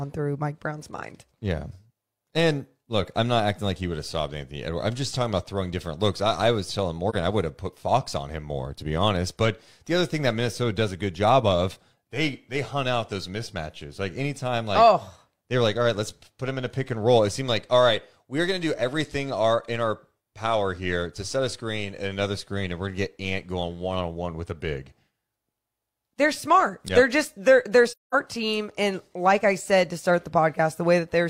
on through Mike Brown's mind. Yeah. And look, I'm not acting like he would have stopped Anthony Edwards. I'm just talking about throwing different looks. I, I was telling Morgan I would have put Fox on him more, to be honest. But the other thing that Minnesota does a good job of, they they hunt out those mismatches. Like anytime like oh they were like, all right, let's put him in a pick and roll. It seemed like, all right, we're going to do everything our in our power here to set a screen and another screen, and we're going to get Ant going one on one with a big. They're smart. Yep. They're just they're they're smart team, and like I said to start the podcast, the way that they're